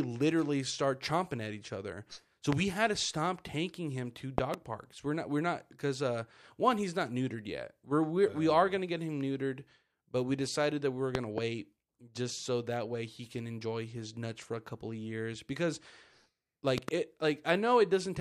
literally start chomping at each other. So we had to stop taking him to dog parks. We're not we're not because uh one he's not neutered yet. We're, we're we uh. are gonna get him neutered, but we decided that we were gonna wait just so that way he can enjoy his nuts for a couple of years because like it like i know it doesn't